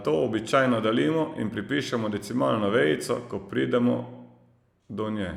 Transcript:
običajno delimo in pripišemo decimalno vejico, ko pridemo do nje.